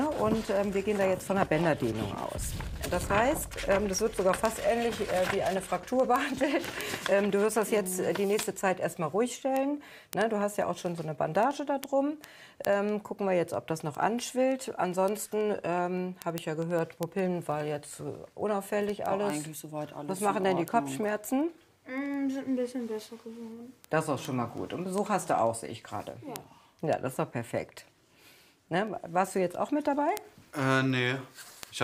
Und ähm, wir gehen da jetzt von der Bänderdehnung aus. Das heißt, ähm, das wird sogar fast ähnlich äh, wie eine Fraktur behandelt. Ähm, du wirst das jetzt äh, die nächste Zeit erstmal ruhig stellen. Ne? Du hast ja auch schon so eine Bandage da drum. Ähm, gucken wir jetzt, ob das noch anschwillt. Ansonsten ähm, habe ich ja gehört, Pupillen war jetzt unauffällig alles. War eigentlich soweit alles. Was machen denn die Kopfschmerzen? Mm, sind ein bisschen besser geworden. Das ist auch schon mal gut. Und Besuch hast du auch, sehe ich gerade. Ja. Ja, das ist doch perfekt. Ne? Warst du jetzt auch mit dabei? Äh, nee. Ich